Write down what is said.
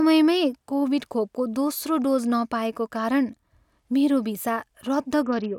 समयमै कोभिड खोपको दोस्रो डोज नपाएको कारण मेरो भिसा रद्द गरियो।